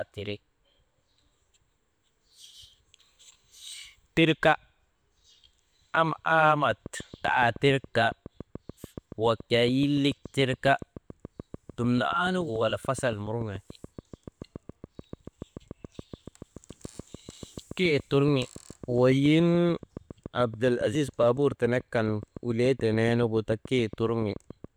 tiri. Tirka am aamat taa tirka dumnaanuŋgu wala fasal morŋandi, kee torŋi weyiŋ abdalaziz baabur tenek kan gulee tenee nugu ta kee torŋi.